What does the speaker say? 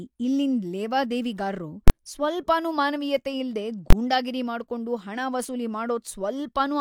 ಇಲ್ಲಿನ್‌ ಲೇವಾದೇವಿಗಾರ್ರು ಸ್ವಲ್ಪನೂ ಮಾನವೀಯತೆ ಇಲ್ದೇ ಗೂಂಡಾಗಿರಿ ಮಾಡ್ಕೊಂಡ್ ಹಣ ವಸೂಲಿ ಮಾಡೋದು ಸ್ವಲ್ಪನೂ